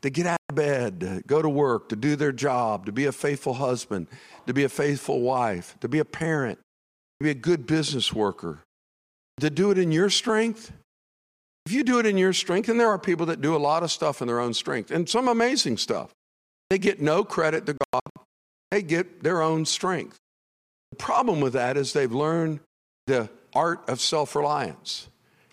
to get out of bed, to go to work, to do their job, to be a faithful husband, to be a faithful wife, to be a parent, to be a good business worker, to do it in your strength. If you do it in your strength, and there are people that do a lot of stuff in their own strength, and some amazing stuff, they get no credit to God, they get their own strength. The problem with that is they've learned the art of self reliance.